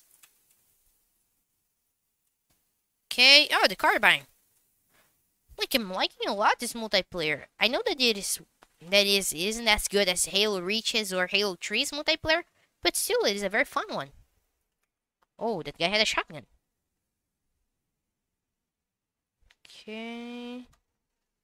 Okay. Oh, the carbine. Like, I'm liking a lot this multiplayer. I know that it is... That is, isn't as good as Halo Reaches or Halo 3's multiplayer, but still, it is a very fun one. Oh, that guy had a shotgun. Okay.